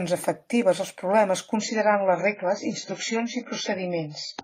efectives als problemes considerant les regles, instruccions i procediments.